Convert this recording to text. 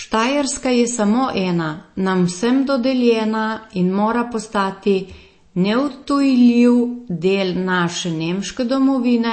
Štajerska je samo ena, nam vsem dodeljena in mora postati neodtujljiv del naše nemške domovine,